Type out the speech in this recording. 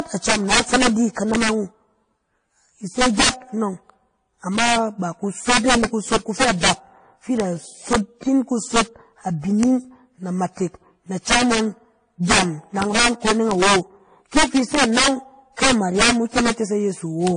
acam na tse na di kanamang wu, i se gyat anɔng, ama ba kusot e, ni kusot kufɛ bap, fi da sot yin kusot abining na matek na acam ngɔn gyem dan ra yin kuweneng awo. Ki fi se nɔng, ke amaryamu kyem a tes ayeso awo.